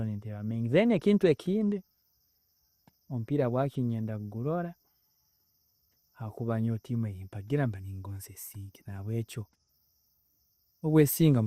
ninteeba maingi. Then ekintu ekindi omupiira habwaaki nyenda kugurora hakuba nyowe tiimu eyimpagira mba ningoonza esinge, nahabwekyo obu esinga